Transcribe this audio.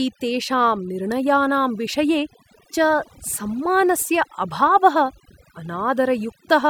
तेषां निर्णयानां विषये च सम्मानस्य अभावः अनादरयुक्तः